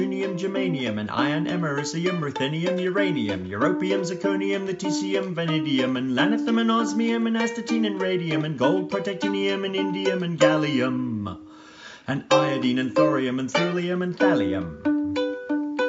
neptunium, germanium, and iron, americium, ruthenium, uranium, europium, zirconium, lutetium, vanadium, and lanthanum, and osmium, and astatine, and radium, and gold, protactinium, and indium, and gallium, and iodine, and thorium, and thulium, and thallium.